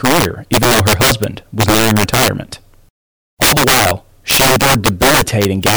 career, even though her husband was nearing retirement. All the while, she endured debilitating